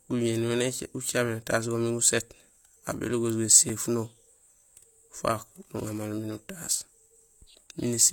Guñéni éni ucaméén étaas go min gusét, aw bélogoos go éséfuno ufaak nuŋa maal miin utaas miin